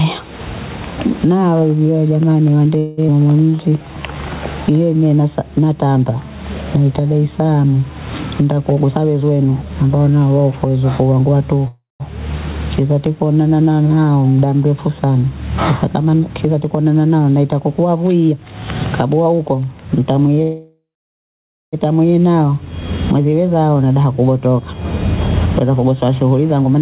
nnao ujua wazamani wende mwe mzi hiyo mie nasa natamba, naita daesaama nenda kuguuza wezi wenu ambao nao weku wezukuu wangu watuhu, kiza tikuonana nami hao muda mrefu sana hata kama ni kieza kuonana nao naita kupuwavuiya kabuha huko ntamwiye tamwiye nao mwezi wezao nadaha kugotoka weza kugosowa shughuli zangu maana